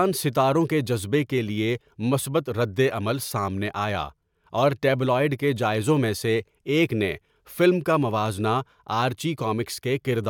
ستاروں کے جذبے کے لیے مثبت ردعمل سامنے آیا اور ٹیبلوئڈ کے جائزوں میں سے ایک نے فلم کا موازنہ آرچی کامکس کے کرداروں